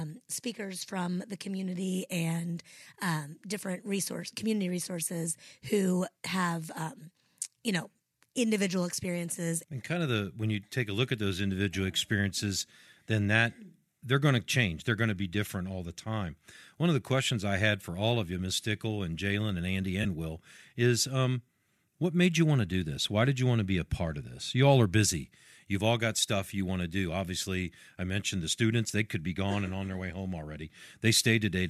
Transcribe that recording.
speakers from the community and um, different resource community resources who have um, you know, individual experiences. And kind of the when you take a look at those individual experiences, then that they're going to change. They're going to be different all the time. One of the questions I had for all of you, Ms. Stickle and Jalen and Andy and Will, is um, what made you want to do this? Why did you want to be a part of this? You all are busy. You've all got stuff you want to do. Obviously, I mentioned the students, they could be gone and on their way home already. They stayed today